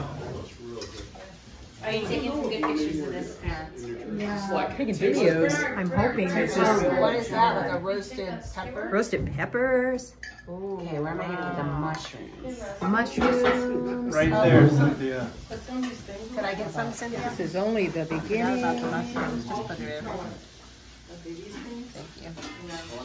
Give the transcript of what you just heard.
Are you taking some good pictures of this, Yeah. Like taking videos. I'm hoping. It's just, what is that? Like a roasted pepper? Roasted peppers. okay, where am I going to get the mushrooms? Mushrooms. Right there, oh. Cynthia. Could I get some, Cynthia? This is only the beginning. No, the mushrooms. Just put it in. Thank